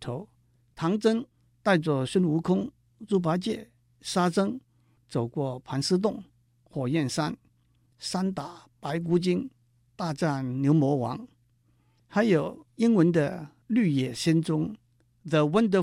头，唐僧带着孙悟空、猪八戒、沙僧走过盘丝洞、火焰山，三打白骨精，大战牛魔王。还有英文的《绿野仙踪》，The Wonderful